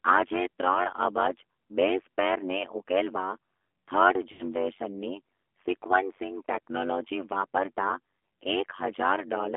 આજે ત્રણ અબજ બેઝપેરને ઉકેલવા, થર્ડ જનરેશનની સિકવન્સીંગ ટેકનોલોજી વાપરતાં, એક હજાર